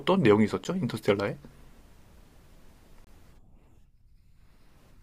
어떤 내용이 있었죠? 인터스텔라에?